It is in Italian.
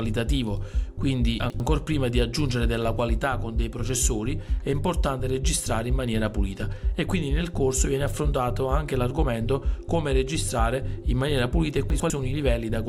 qualitativo, quindi ancora prima di aggiungere della qualità con dei processori è importante registrare in maniera pulita e quindi nel corso viene affrontato anche l'argomento come registrare in maniera pulita e quali sono i livelli da